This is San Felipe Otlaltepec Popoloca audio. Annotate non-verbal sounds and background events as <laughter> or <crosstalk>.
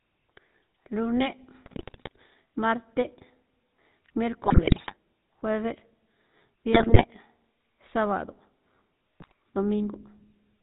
Lune', marte', <noise> miercole, <noise> jueve', vierne', <noise> sábado, <noise> domingo.